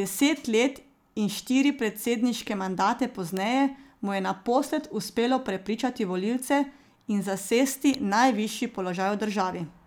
Deset let in štiri predsedniške mandate pozneje mu je naposled uspelo prepričati volivce in zasesti najvišji položaj v državi.